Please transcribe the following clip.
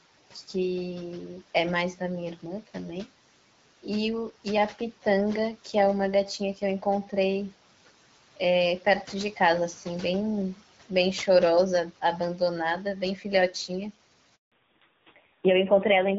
que é mais da minha irmã também. E, o, e a Pitanga, que é uma gatinha que eu encontrei é, perto de casa, assim, bem, bem chorosa, abandonada, bem filhotinha. E eu encontrei ela